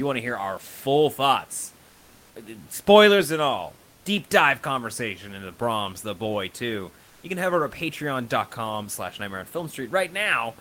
you want to hear our full thoughts, spoilers and all, deep dive conversation into Brahms the Boy too. You can head over to patreon.com slash Nightmare on Film Street right now